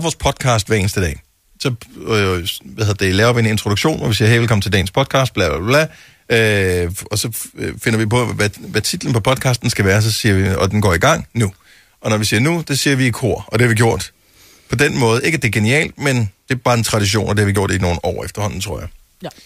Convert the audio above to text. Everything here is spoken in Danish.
vores podcast hver eneste dag, så øh, hvad hedder det, laver vi en introduktion, hvor vi siger, hey, velkommen til dagens podcast, bla bla bla. Øh, og så øh, finder vi på, hvad, hvad titlen på podcasten skal være, så siger vi, og den går i gang nu. Og når vi siger nu, det siger vi i kor, og det har vi gjort på den måde. Ikke, at det er genialt, men det er bare en tradition, og det har vi gjort i nogle år efterhånden, tror jeg. Ja.